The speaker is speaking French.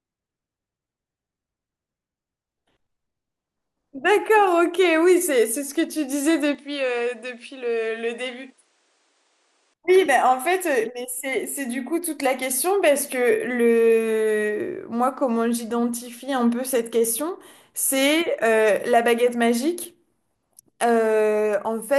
D'accord, ok, oui, c'est c'est ce que tu disais depuis, euh, depuis le, le début. Oui, ben en fait, euh, mais c'est c'est du coup toute la question parce que le moi comment j'identifie un peu cette question, c'est euh, la baguette magique. euh, en